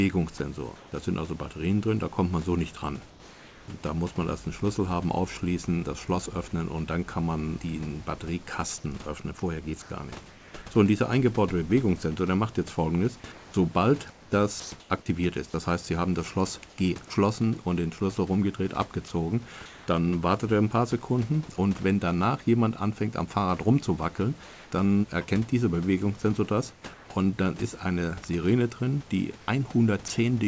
Bewegungssensor. Da sind also Batterien drin, da kommt man so nicht dran. Und da muss man erst einen Schlüssel haben, aufschließen, das Schloss öffnen und dann kann man den Batteriekasten öffnen. Vorher geht's gar nicht. So, und dieser eingebaute Bewegungssensor, der macht jetzt folgendes. Sobald das aktiviert ist, das heißt, Sie haben das Schloss geschlossen und den Schlüssel rumgedreht, abgezogen, dann wartet er ein paar Sekunden und wenn danach jemand anfängt, am Fahrrad rumzuwackeln, dann erkennt dieser Bewegungssensor das und dann ist eine Sirene drin, die 110